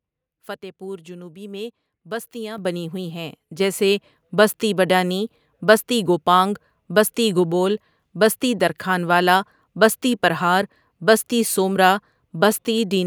فتع پورجنوبی میں بستیاں بنی ہوئ ہیں جیسے بستی بڈانی، بستی گوپانگ، بستی گبول، بستی درکھان والہ، بستی پرہار، بستی سومرہ بستی ڈینہ